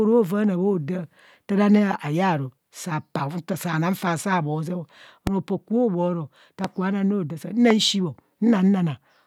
ro vaana bhoda nta ra ani haa ye aru sa paa anang fa saa bho zebọ onio po kubo bhoo oro nta nang re odam nang shii bhong na nanang